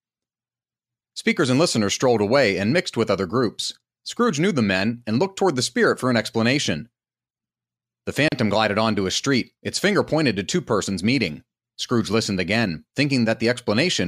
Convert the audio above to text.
Speakers and listeners strolled away and mixed with other groups. Scrooge knew the men and looked toward the spirit for an explanation. The phantom glided onto a street, its finger pointed to two persons meeting. Scrooge listened again, thinking that the explanation